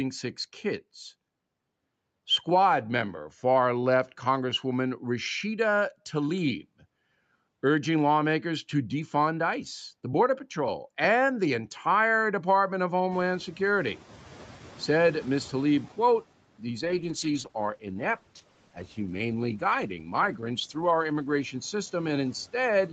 six kids. Squad member, far left Congresswoman Rashida Tlaib, urging lawmakers to defund ICE, the Border Patrol, and the entire Department of Homeland Security. Said Ms. Tlaib, quote, these agencies are inept at humanely guiding migrants through our immigration system, and instead,